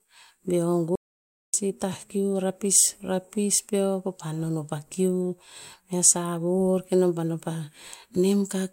beo gon si tah kiu, rapis, rapis peo keo pa no nopa kiu mea savor, kenon pa no pa nem